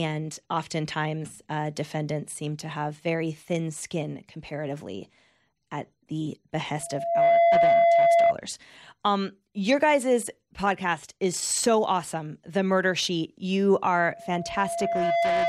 And oftentimes, uh, defendants seem to have very thin skin comparatively at the behest of our again tax dollars. Um, your guys's podcast is so awesome. The Murder Sheet. You are fantastically diligent,